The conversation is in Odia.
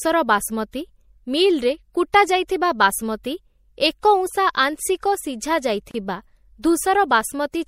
ଧୂସର ବାସମତୀ, ମିଲ୍‌ରେ କୁଟା ଯାଇଥିବା ବାସମତୀ, ଏକଉଁସା ଆଂଶିକ ସିଝାଯାଇଥିବା ଧୂସର ବାସମତୀ